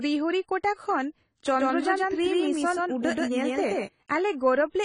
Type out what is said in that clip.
ᱥᱨᱤᱦᱚᱨᱤᱠᱳᱴᱟ ᱠᱷᱚᱱ ᱪᱚᱱᱫᱨᱚᱡᱟᱱᱼ᱓ ᱢᱤᱥᱚᱱ ᱩᱰᱟᱹᱜ ᱧᱮᱞᱛᱮ ᱟᱞᱮ ᱜᱚᱨᱚᱵᱽ ᱞᱮ